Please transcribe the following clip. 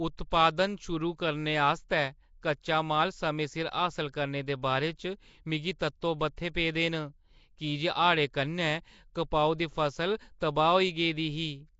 उत्पादन शुरू करने आस्तै कच्चा माल समें सिर हासल करने दे बारे च मिगी तत्तो-बत्थे पेदे न, की जे हाड़ें कन्नै कपाहू दी फसल तबाह् होई गेदी ही।